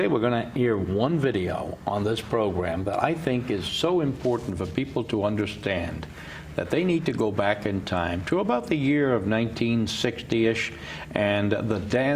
we're going to hear one video on this program that I think is so important for people to understand that they need to go back in time to about the year of 1960-ish and the Dan